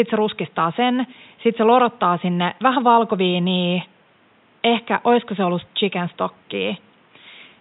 Sitten se ruskistaa sen. Sitten se lorottaa sinne vähän valkoviiniä, ehkä oisko se ollut chicken stockia.